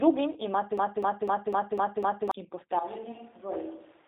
drugim ima in postavljanjem vejic.